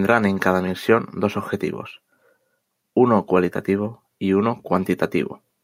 Tendrán en cada misión, dos objetivos: uno cualitativo y uno cuantitativo.